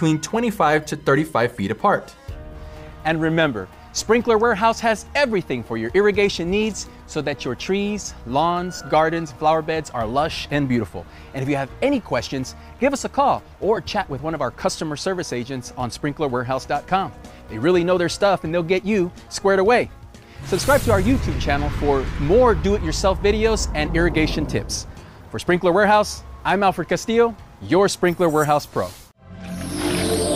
between 25 to 35 feet apart. And remember, Sprinkler Warehouse has everything for your irrigation needs so that your trees, lawns, gardens, flower beds are lush and beautiful. And if you have any questions, give us a call or chat with one of our customer service agents on sprinklerwarehouse.com. They really know their stuff and they'll get you squared away. Subscribe to our YouTube channel for more do-it-yourself videos and irrigation tips. For Sprinkler Warehouse, I'm Alfred Castillo, your Sprinkler Warehouse Pro.